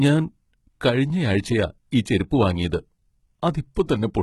ഞാൻ കഴിഞ്ഞയാഴ്ചയാ ഈ ചെരുപ്പ് വാങ്ങിയത് ,അത് ഇപ്പൊ തന്നെ